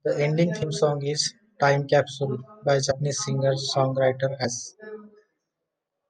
The ending theme song is "Time Capsule" by Japanese singer-songwriter As.